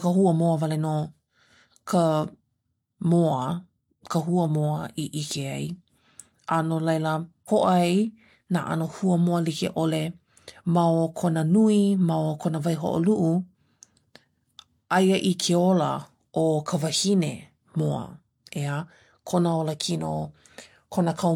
ka hua moa wale nō ka moa, ka hua moa i ʻike ai. a no laila ʻōkoʻa ai nā ʻano hua moa like ʻole ma o kona nui, ma o kona waihoʻoluʻu aia i ke ola o ka wahine moa, ʻeā? kona olakino kona